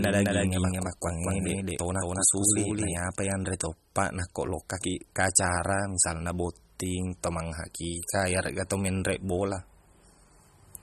ellinna daging e makkukkuae deq to nakko soliq naiyapo yanre toppaq nakko lokkakiq engka acara misalna botting tau manghakika iyareqga to menreq bola